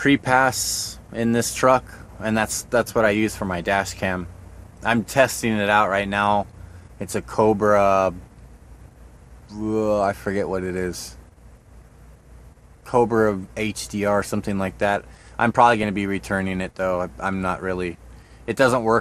pre-pass in this truck and that's that's what I use for my dash cam. I'm testing it out right now. It's a Cobra. Uh, I forget what it is. Cobra HDR, something like that. I'm probably going to be returning it though. I, am not really. It doesn't work